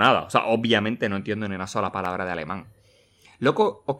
nada, o sea, obviamente no entiendo ni una sola palabra de alemán. Loco,